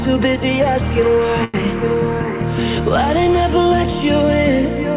too busy asking why why they I never let you in